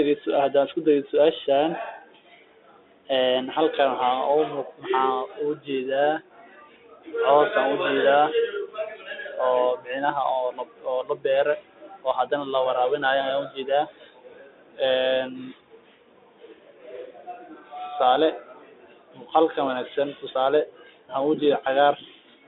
isku dayo suashan hal qeeb waxaan ujeeda coos labeere oo lawarabini haayo tusaale muqalka wanagsan cagaar